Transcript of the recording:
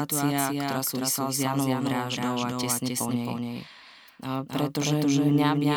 situácia, ktorá súvisela s Janovou vraždou a tesne po nej pretože mňa